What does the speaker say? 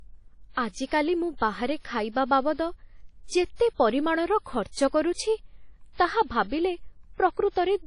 ଆଜିକାଲି ମୁଁ ବାହାରେ ଖାଇବା ବାବଦ ଯେତେ ପରିମାଣର ଖର୍ଚ୍ଚ କରୁଛି, ତାହା ଭାବିଲେ ପ୍ରକୃତରେ